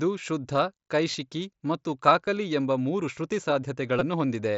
ಇದು ಶುದ್ಧ, ಕೈಷಿಕಿ ಮತ್ತು ಕಾಕಲಿ ಎಂಬ ಮೂರು ಶ್ರುತಿ ಸಾಧ್ಯತೆಗಳನ್ನು ಹೊಂದಿದೆ.